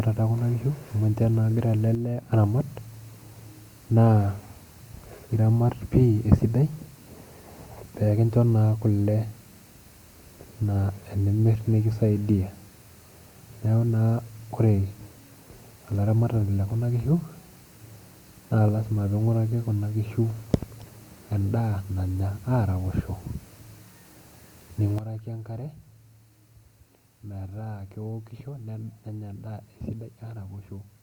ekuna kishu amu ninche naa egira ele lee eratamat, naa iramat naa pi peekincho kule nimir nikisaidia ,neeku naa ore olaramatani lekuna kishu naa lasima naa pee inguraki endaa nanya araposho ninguraki enkare metaa kenya enda araposho,